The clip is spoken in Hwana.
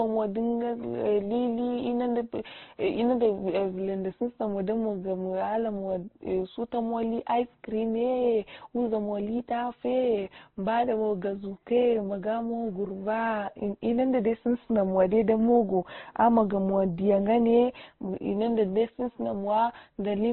duvtenunda susayuntunice cream me, zuzamowa lith daffo mbade magamow buurva inundad sunsunayin mogo